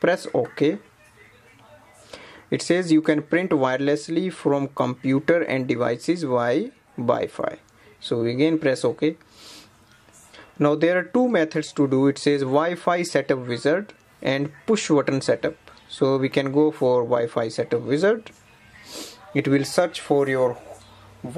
press OK. It says you can print wirelessly from computer and devices via Wi-Fi so again press ok now there are two methods to do it says Wi-Fi setup wizard and push button setup so we can go for Wi-Fi setup wizard it will search for your